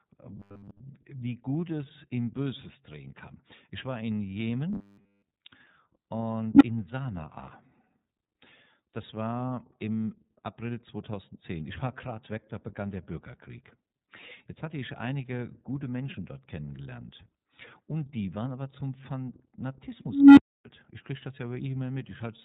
äh, wie Gutes im Böses drehen kann. Ich war in Jemen, und in Sanaa. Das war im April 2010. Ich war grad weg, da begann der Bürgerkrieg. Jetzt hatte ich einige gute Menschen dort kennengelernt. Und die waren aber zum Fanatismus gewechselt. Ich kriege das ja über E-Mail mit. Ich halte